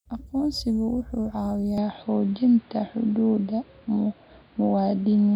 Aqoonsigu wuxuu caawiyaa xoojinta xuquuqda muwaadiniinta.